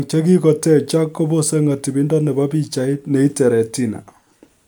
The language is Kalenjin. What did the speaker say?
chekikotechak kobose ng'atibindo nebo pichait neite retina